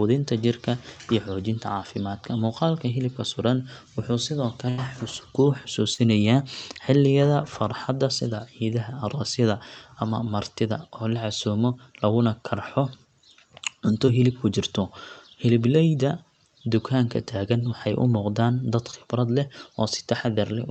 quudinta jirka iyo xoojinta caafimaadka. Muuqaalka hilibka sudhan wuxuu sidoo kale kuu xusuusinayaa xilliyada farxadda sida ciidaha, aroosyada ama martida oo la casuumo laguna karxo cunto hilib ku jiro. Hilibleyda dukaanka taagan waxay u muuqdaan dad khibrad leh oo si taxaddar leh u